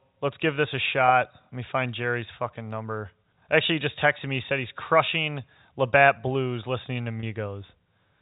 let's give this a shot. Let me find Jerry's fucking number. Actually, he just texted me. He said he's crushing Labatt Blues listening to Migos.